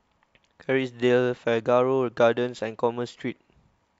Kerrisdale Figaro Gardens and Commerce Street